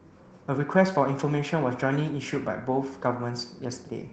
a request for information was jointly issued by both governments yesterday